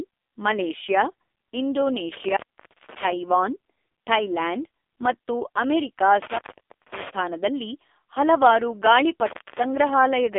Malaysia, Indonesia, Taiwan, Thailand ಮತ್ತು America ಸಂಸ್ಥಾನದಲ್ಲಿ ಹಲವಾರು ಗಾಳಿಪಟ ಸಂಗ್ರಹಾಲಯಗಳಿವೆ.